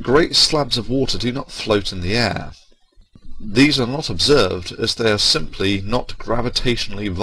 great slabs of water do not float in the air. These are not observed as they are simply not gravitationally